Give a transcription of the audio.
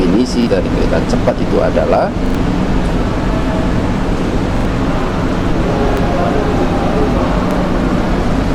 definisi dari kereta cepat itu adalah